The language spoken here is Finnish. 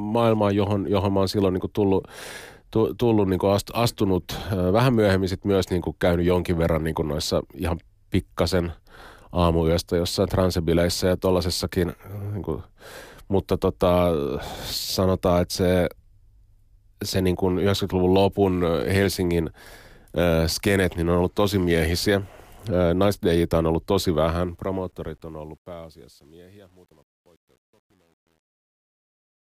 maailma, johon, johon mä oon silloin niin kuin tullut tullut niin kuin astunut. Vähän myöhemmin sitten myös niin kuin käynyt jonkin verran niin kuin noissa ihan pikkasen aamuyöstä jossain transebileissä ja tollaisessakin. Niin kuin, mutta tota, sanotaan, että se, se niin kuin 90-luvun lopun Helsingin äh, skenet niin on ollut tosi miehisiä. naisdejita on ollut tosi vähän, promoottorit on ollut pääasiassa miehiä, muutama poikkeus toki löytyy, mutta